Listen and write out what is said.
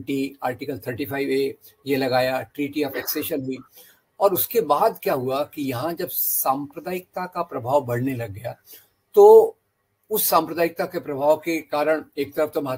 article 35 ए ये लगाया treaty of accession हुई और उसके बाद क्या हुआ कि यहाँ जब सांप्रदायिकता का प्रभाव बढ़ने लग गया तो उस सांप्रदायिकता के प्रभाव के कारण एक तरफ तो महात्मा